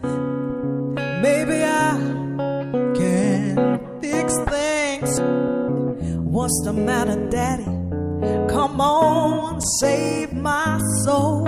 Maybe I can fix things so What's the matter, Daddy? Come on, save my soul.